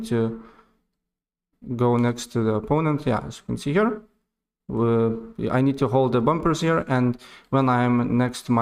to go next to the opponent yeah as you can see here uh, I need to hold the bumpers here and when I'm next to my